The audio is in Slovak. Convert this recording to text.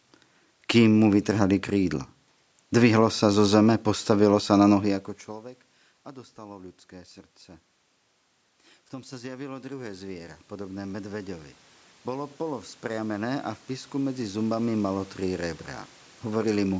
kým mu vytrhali krídla. Dvihlo sa zo zeme, postavilo sa na nohy ako človek a dostalo ľudské srdce. V tom sa zjavilo druhé zviera, podobné medveďovi. Bolo vzpriamené a v pisku medzi zumbami malo tri rebrá. Hovorili mu,